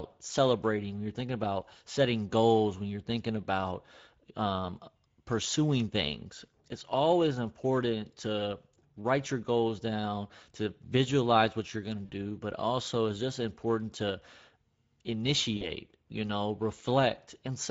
celebrating, when you're thinking about setting goals, when you're thinking about um, pursuing things, it's always important to write your goals down, to visualize what you're going to do, but also it's just important to initiate, you know, reflect and